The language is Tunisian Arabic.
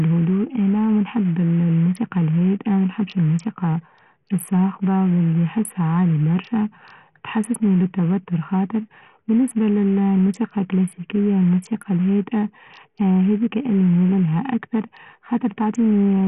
الهدوء أنا ونحب الموسيقى الهادئة ما نحبش الموسيقى الصاخبة واللى أحسها عالية مرة تحسسني بالتوتر خاطر، بالنسبة للموسيقى الكلاسيكية الموسيقى الهادئة آآ هاذيكا اللى نميل لها أكثر خاطر تعطينى